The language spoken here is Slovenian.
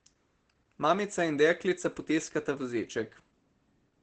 Mamica in deklica potiskata voziček.